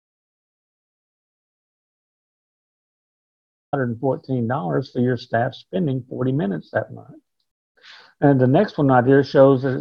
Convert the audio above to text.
$114 for your staff spending 40 minutes that month. And the next one out here shows that